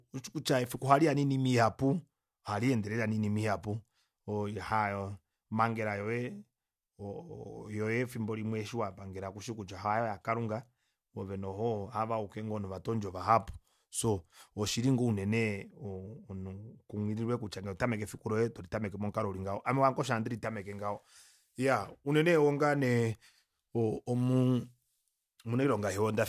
ushikutya efiku ohaliya noinima ihapu ohaleendele lela noiinima ihapu ohaa omangela yoye yoye efimbo limwe eshi wapangela kushikutya hayo yakalunga ove noxo haave auke novatondi ovahapu soo oshili ngoo unene ukunghililwe kutya totameke efiku loye toli tameke momukalo ulingaho ame lange osho handi litameke ngaho iyaa unene onga nee omanailonga hewa ondafilwa